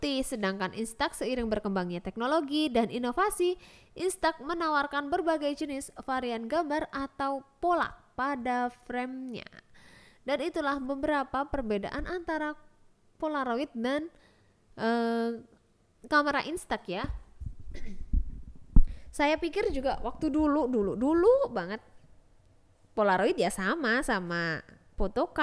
sedangkan Instax seiring berkembangnya teknologi dan inovasi, Instax menawarkan berbagai jenis varian gambar atau pola pada framenya. Dan itulah beberapa perbedaan antara Polaroid dan uh, kamera instak ya. Saya pikir juga waktu dulu dulu dulu banget Polaroid ya sama sama foto